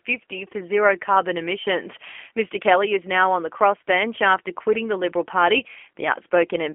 2050 for zero carbon emissions. Mr Kelly is now on the crossbench after quitting the Liberal Party. The outspoken